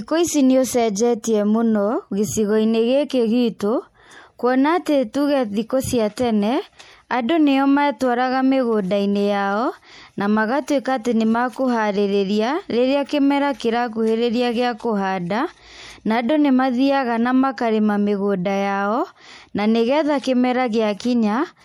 thikũ ici nĩ ũcenjetie mũno gĩcigo-inĩ gĩkĩ gitũ kuona atĩ tuge thikũ cia tene, andũ nĩo metwaraga mĩgũnda-inĩ yao na magatuĩka atĩ nĩ mekũharĩrĩria rĩrĩa kĩmera kĩrakuhĩrĩria gĩa kũhanda, na andũ nĩ mathiaga na makarĩma mĩgũnda yao, na nĩgetha kĩmera gĩakinya,